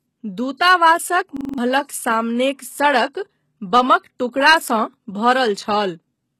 दूतावासक महलक सामनेक सड़क बमक टुकड़ासँ भरल छल।